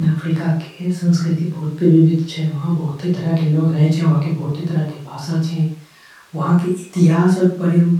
अफ्रीका के संस्कृति बहुत विविध छे। उहा बहुत तरह के लोग छे उहा के इतिहास। आऊ परंपरा